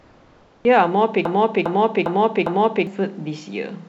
here are more pictures effort this year